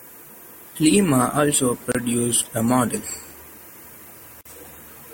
Lima also produced a model.